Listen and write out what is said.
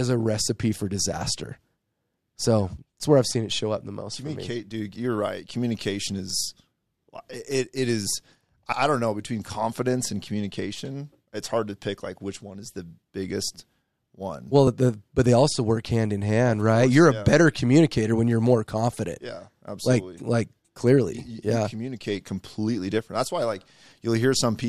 is a recipe for disaster. So it's where I've seen it show up the most. Communicate, dude. You're right. Communication is it. It is. I, I don't know between confidence and communication. It's hard to pick like which one is the biggest one. Well, the, the, but they also work hand in hand, right? Course, you're a better communicator when you're more confident. Yeah, absolutely. Like, like clearly, you, yeah. You communicate completely different. That's why, like, you'll hear some